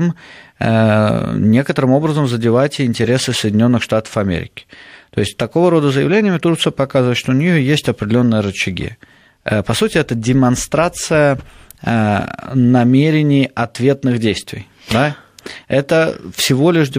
им Э, некоторым образом задевать интересы Соединенных Штатов Америки. То есть такого рода заявлениями Турция показывает, что у нее есть определенные рычаги. Э, по сути, это демонстрация э, намерений ответных действий. Да? Это всего лишь